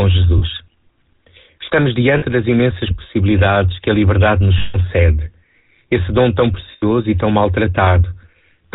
Jesus. Estamos diante das imensas possibilidades que a liberdade nos concede, esse dom tão precioso e tão maltratado,